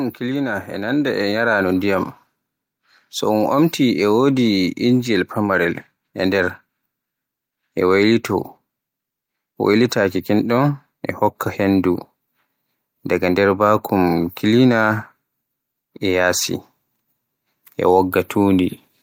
cleaner e nanda ba nyaraano ndiyam. So un omti e wodi injiyel famarel e nder e waylito. Waylitaaki kin ɗon e hokka hendu daga nder vacuum cleaner to yaasi. E wogga tundi